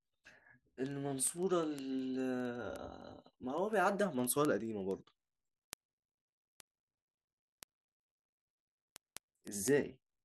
المنصورة ال- ما هو بيعدي على المنصورة القديمة برضه ازاي